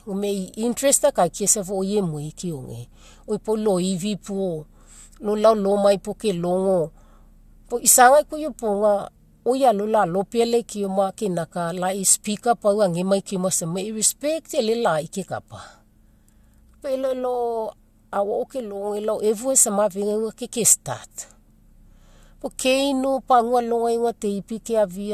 gome e'i interest akaikiai safa oi emuai keoge. Oi pau lo ifi puo, lo lao lomai puo kelogo, pau isagai ko iopoga oi alolao alopealai keoma keinaka lai speaker pau agemai keoma sama e'i respect elelai kekapa. Pau elao elao ao kelogo elao efua afegai ke kestart. Pau keinu pagua alogai auga teipi keafia,